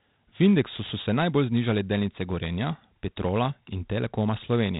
V indeksu so se najbolj znižale delnice Gorenja, Petrola in Telekoma Slovenije.